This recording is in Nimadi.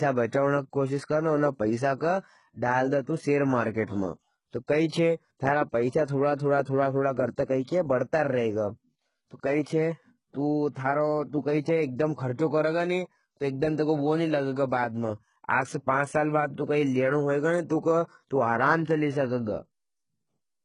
बचाओन का कोशिस कर न, न पैसा का डाल दे तू सेर मार्केट मां। तो कही छे थारा पैसा थुड़ा थुड़ा थुड़ा थुड़ा करता कही कि ये बढ़ता रहेगा। तो कही छे तू थारा, तू कही छे एकदम खर्चो करगा नहीं, तो एकदम ते को वो नहीं लगगा बादम। आश पांच साल बाद तु कही लेड़ो होगा नहीं, तु कह तु आराम चली से गगगा।